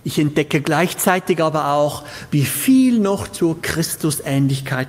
Ich entdecke gleichzeitig aber auch, wie viel noch zur Christusähnlichkeit